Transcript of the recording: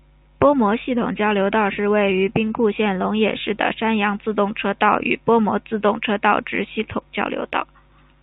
播磨系统交流道是位于兵库县龙野市的山阳自动车道与播磨自动车道之系统交流道。